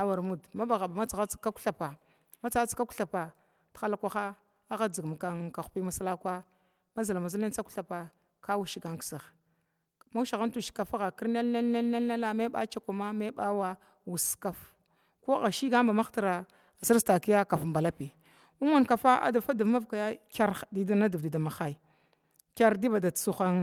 matsiga kuhpiya matsatsig kuhthapa tsig ahpi ma silakwa mazima zingnin kuhthapa klushagan kiskig, ma ushigat ushiga kafaga kirnan nana maiba cakwama maibawa us kaf, ko bashirgan ba mahtira asirgasirg ta kafan balapi mingwankafa agga da fadiv kwuk div dida mahaya kyar diba bamahaya